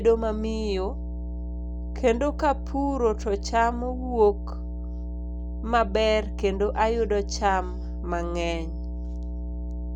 ma miyo kendo ka apuro to cham wuok maber kendo ayudo cham mang'eny.